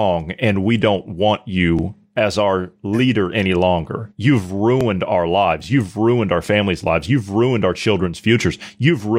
wrong, and we don't want you as our leader any longer. You've ruined our lives. You've ruined our families' lives. You've ruined our children's futures. You've